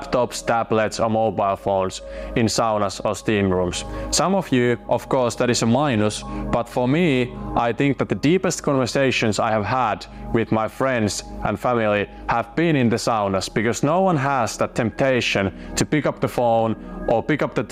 laptops, tablets or mobile phones in saunas or steam rooms. Some of you, of course, that is a minus, but for me, I think that the deepest conversations I have had with my friends and family have been in the saunas because no one has that temptation to pick up the phone or pick up the